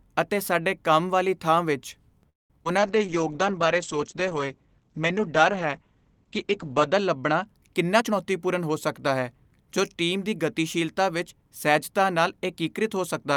ਅਤੇ ਸਾਡੇ ਕੰਮ ਵਾਲੀ ਥਾਂ ਵਿੱਚ ਉਨ੍ਹਾਂ ਦੇ ਯੋਗਦਾਨ ਬਾਰੇ ਸੋਚਦੇ ਹੋਏ, ਮੈਨੂੰ ਡਰ ਹੈ ਕਿ ਇੱਕ ਬਦਲ ਲੱਭਣਾ ਕਿੰਨਾ ਚੁਣੌਤੀਪੂਰਨ ਹੋ ਸਕਦਾ ਹੈ ਜੋ ਟੀਮ ਦੀ ਗਤੀਸ਼ੀਲਤਾ ਵਿੱਚ ਸਹਿਜਤਾ ਨਾਲ ਏਕੀਕ੍ਰਿਤ ਹੋ ਸਕਦਾ